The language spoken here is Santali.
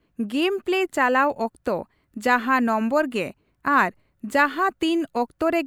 ᱜᱮᱢ ᱯᱞᱮ ᱪᱟᱞᱟᱣ ᱚᱠᱛᱚ ᱡᱟᱦᱟᱸ ᱱᱚᱢᱵᱚᱨ ᱜᱮ ᱟᱨ ᱡᱟᱦᱟᱸ ᱛᱤᱱ ᱚᱠᱛᱚ ᱨᱮᱜᱮ